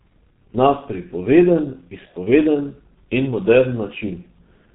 Na pripoveden, izpoveden in moderen način.